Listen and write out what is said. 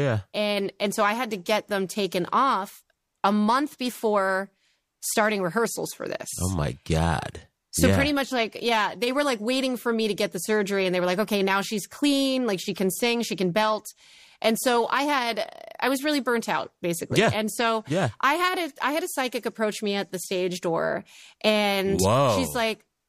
yeah. And and so I had to get them taken off a month before starting rehearsals for this. Oh my god. So yeah. pretty much like yeah, they were like waiting for me to get the surgery and they were like okay, now she's clean, like she can sing, she can belt. And so I had I was really burnt out basically. Yeah. And so yeah. I had a I had a psychic approach me at the stage door and Whoa. she's like,